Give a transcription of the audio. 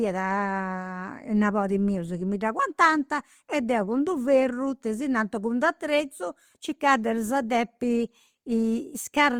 fiant nebodis mius ca mi dd'aguantant e deu cun d'u' ferru tesinanta, cun d'u' atrezu circà de ddas depi